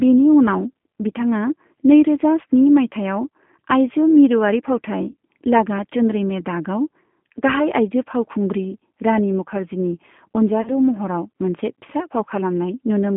बिनि उनाव बिथाङा नैरोजा स्नि मायथाइयाव आइजो मिरुआरि फावथाय 'लागा चुनरी में दाग'आव गाहाय आइजो फावखुंग्रि रानी मुखार्जीनि अनजालु महराव मोनसे फिसा फाव खालामनाय नुनो